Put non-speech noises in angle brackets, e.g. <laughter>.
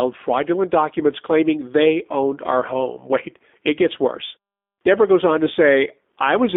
fraudulent documents claiming they owned our home. <laughs> Wait, it gets worse. Deborah goes on to say, I was